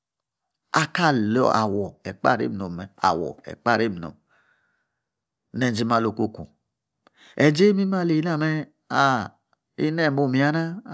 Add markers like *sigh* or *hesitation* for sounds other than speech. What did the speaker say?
Ana alo ayor ekpaariem nom meh, ayor ekpaariam nom *hesitation* Nezie maloukoku enzie mali ena meh ah inemom ya nah